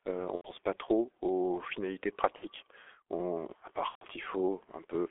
euh, on pense pas trop aux finalités pratiques. à part quand il faut un peu